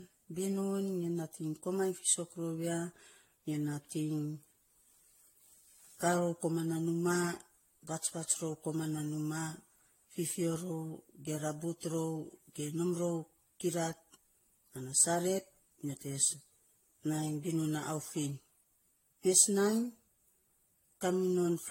Binun nyo nating komainy fiisok rou ya, nyo nating kaa rou koman na numaa, vatsvats rou koman na numaa, fifio rou ge rabut rou ge nom rou kirat ana sarep, te nai binun a aufuiny mes nainy, kaminon